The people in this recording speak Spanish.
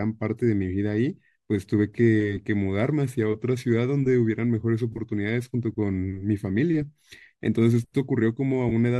gran parte de mi vida ahí, pues tuve que, que mudarme hacia otra ciudad donde hubieran mejores oportunidades junto con mi familia. Entonces esto ocurrió como a una edad